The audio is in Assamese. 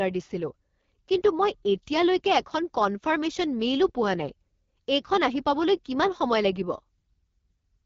দিছিলোঁ কিন্তু মই এতিয়ালৈকে এখন কনফাৰ্মেশ্যন মেইলো পোৱা নাই। এইখন আহি পাবলৈ কিমান সময় লাগিব?